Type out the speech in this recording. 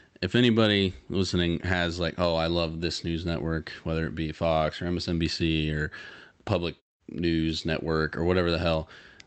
if anybody listening has like, oh, I love this news network, whether it be Fox or MSNBC or public news network or whatever the hell,